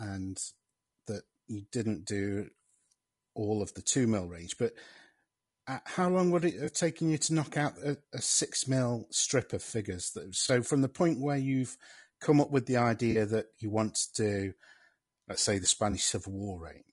and that you didn't do all of the two mil range, but uh, how long would it have taken you to knock out a, a six mil strip of figures? So from the point where you've come up with the idea that you want to do, let's say, the Spanish Civil War range,